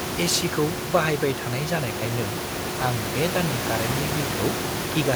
ए.सि.खौ बाहायबाय थानाय जानायखायनो आं बे दाननि कारेन्टनि बिलखौ